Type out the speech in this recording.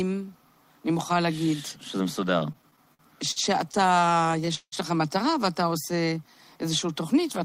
נעים, אני מוכרחה להגיד. ש, שזה מסודר. שאתה, יש לך מטרה ואתה עושה איזושהי תוכנית